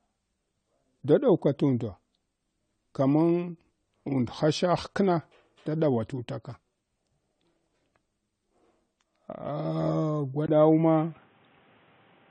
da ɗow ka tundo kaman undhasha hkna tulaka ah gwada wuma